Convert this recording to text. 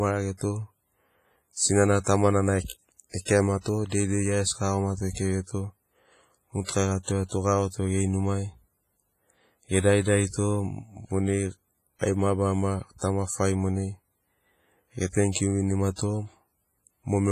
rageto sinana tamana ge keamato deidei gia gesi ga iagomato e keveto motukai ga toreato ga iagoto geri numai ge daridarito monai gai mabarama tauma faiv monai ge tanikiu vinimato mo mero